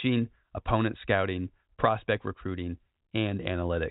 teaching, opponent scouting, prospect recruiting, and analytics.